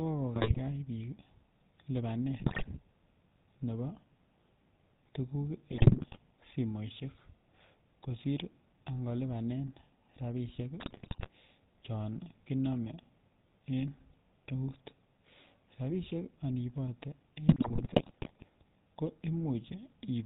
kogogaigai biik ii lipanet nebo tuguk en simoishek kosir ango lipanen rabishek chon konome en eut. Rabishek ani ibote en neut ii ko imuch